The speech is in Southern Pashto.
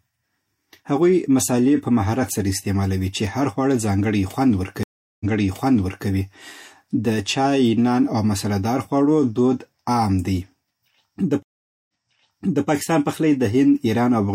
هغوی مصالې په مهارت سره استعمالوي چې هر خواړه ځانګړی خوند ورکړي. د چای، نان او مساله دار خواړو دود عام دی. د پاکستان پخلی د هند، ایران، او